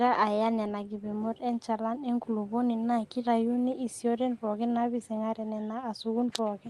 Aaya nenakipimot enchalan enkulupuoni naa keitayuni isiooten pooki naapising'are Nena asukun pookin.